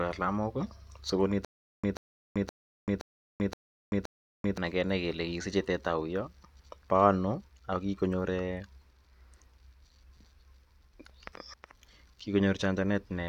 alamok si ko ni anan ke nai kele kikisiche teta auya, pa ano, ako kikonyor chanjanet